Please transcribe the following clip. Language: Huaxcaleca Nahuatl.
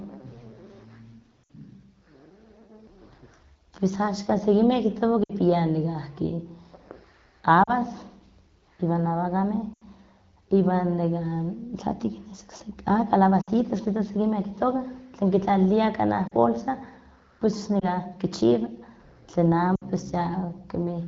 pues axkan sekinmeh kihtowa kipiah abas iwan awakameh, tlatiki nes okseki, ah calabacitas kihtowa sekinmeh kitokah, tlen kitlaliliah kanah bolsa, tos nekah kichiwa, tlen amo pues ya ok kemi